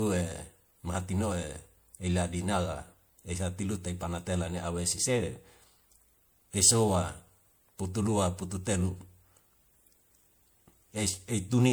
maha tino ela dinala eisa tilute panai tela ne awesi se esoa putulua pututelu ei tunia